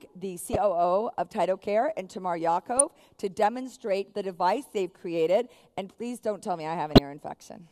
the COO of TytoCare, and Tamar Yakov to demonstrate the device they've created. And please don't tell me I have an ear infection.